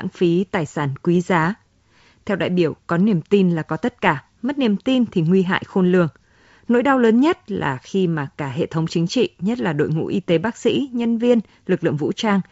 phí tài sản quý giá. Theo đại biểu, có niềm tin là có tất cả, mất niềm tin thì nguy hại khôn lường. Nỗi đau lớn nhất là khi mà cả hệ thống chính trị, nhất là đội ngũ y tế bác sĩ, nhân viên, lực lượng vũ trang